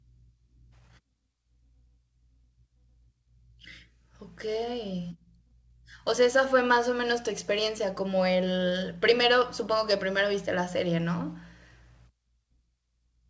Ok. O sea, esa fue más o menos tu experiencia, como el... Primero, supongo que primero viste la serie, ¿no?